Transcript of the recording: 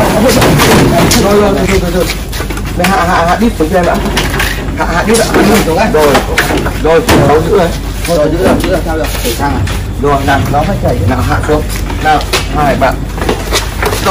rồi rồi rồi rồi hạ hạ hạ đít xuống cho em đã hạ hạ đi hạ đi rồi rồi rồi cháu giữ rồi rồi giữ được giữ được sao được phải sang rồi làm nó phải chảy nào hạ xuống nào hai bạn